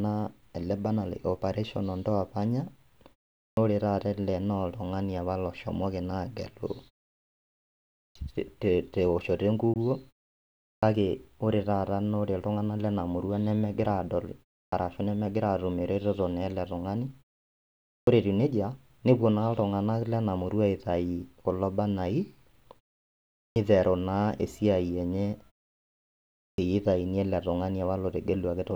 ena ele banner operation ondoa panya nore taata ele noltung'ani apa loshomoki naa agelu te teoshoto enkukuo kake ore taata nore iltung'anak lena murua nemegira adol arashu nemegira atum eretoto naa ele tung'ani ore etiu nejia nepuo naa iltung'anak lena murua aitai kulo banai niteru naa esiai enye peyie itaini ele tung'ani apa lotegeluaki